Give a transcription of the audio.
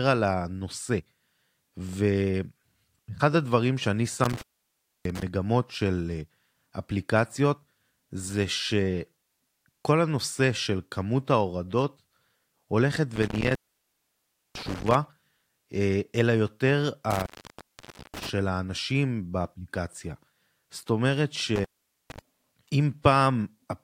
על הנושא. ואחד הדברים שאני שמתי במגמות של אה, אפליקציות, זה שכל הנושא של כמות ההורדות הולכת אה, אלא יותר של האנשים באפליקציה. זאת אומרת שאם פעם